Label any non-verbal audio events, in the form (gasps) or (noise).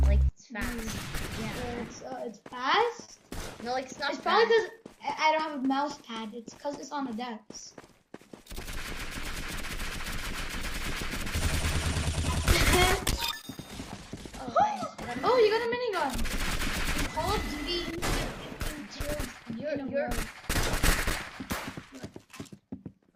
like fast. Mm, yeah. It's uh, it's fast. No, like it's not. It's probably because I don't have a mouse pad. It's because it's on the desk. (laughs) oh, (gasps) oh, you got a minigun. In Call of Duty, you're, you're, you're,